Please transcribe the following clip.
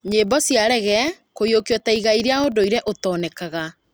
Nyimbo cia Reggea kũiyũkio ta igai rĩa ũndũire ũtonekaga